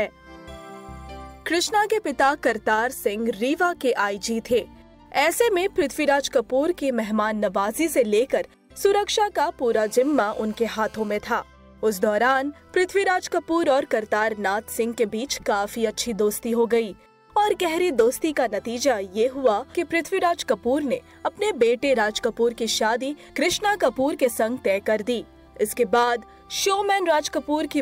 है कृष्णा के पिता करतार सिंह रीवा के आईजी थे ऐसे में पृथ्वीराज कपूर की मेहमान नवाजी से लेकर सुरक्षा का पूरा जिम्मा उनके हाथों में था उस दौरान पृथ्वीराज कपूर और करतार नाथ सिंह के बीच काफी अच्छी दोस्ती हो गई और गहरी दोस्ती का नतीजा ये हुआ कि पृथ्वीराज कपूर ने अपने बेटे राज कपूर की शादी कृष्णा कपूर के संग तय कर दी इसके बाद शोमैन राज कपूर की